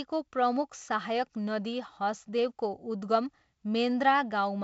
प्रमुख सहायक नदी हसदेवको उद्गम मेन्द्रा गाउँमा